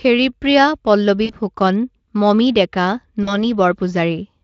Pheripriya Pallavi Phukan Mami Deka Noni Borpujari